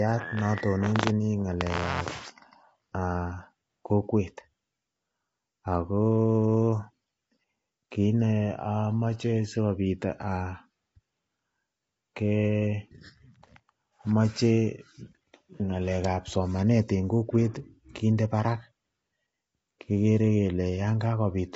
notononjini ng'alekab kokwet ak ko amoche sikobiit kemoche ng'alekab somanet en kokwet kinde barak, kikere kelee yoon kakobit